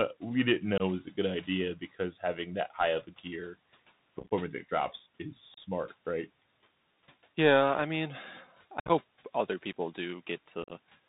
we didn't know was a good idea," because having that high of a gear before it drops is smart, right? Yeah, I mean, I hope other people do get to